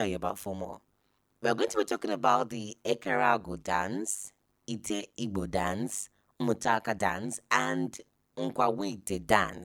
you about four more. We're going to be talking about the Ekereagwu dance, Ite Igbo dance, Mmutaka dance, and Nkwa Nwite dance,